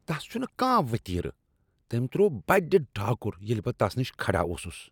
تَس چُھنہٕ کانٛہہ وتیرٕ۔ تٔمۍ ترٛوو بڈِ ڈاكُر ییلہِ بہٕ تَس نِش كھڑا اوسُس ۔